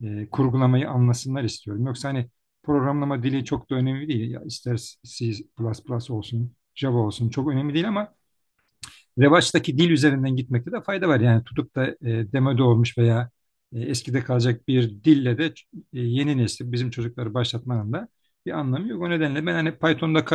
e, kurgulamayı anlasınlar istiyorum. Yoksa hani programlama dili çok da önemli değil. Ya ister C++ olsun, Java olsun çok önemli değil ama revaçtaki dil üzerinden gitmekte de fayda var. Yani tutup da e, demode olmuş veya e, eskide kalacak bir dille de e, yeni nesil bizim çocukları başlatmanın da bir anlamı yok. O nedenle ben hani Python'da